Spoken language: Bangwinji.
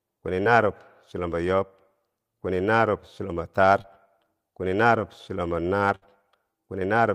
kwini narub chulombo yob, kwini narub chulombo taar, kwini narub chulombo naar, kwini narub